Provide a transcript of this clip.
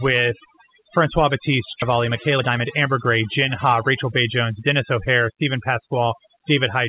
with Francois Battiste, Cannavale, Michaela Diamond, Amber Gray, Jin Ha, Rachel Bay Jones, Denis O'Hare, Steven Pasquale, David Hyde